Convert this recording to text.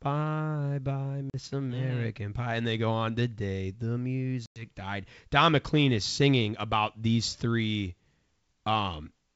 Bye bye, Miss American mm. Pie. And they go on the day the music died. Don McLean is singing about these three um,